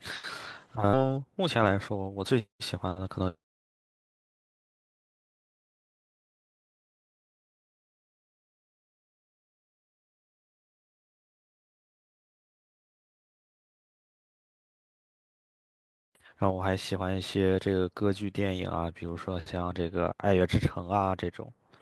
嗯，说目前来说，我最喜欢的可能让我还喜欢一些这个歌剧电影啊，比如说像这个《爱乐之城》啊这种。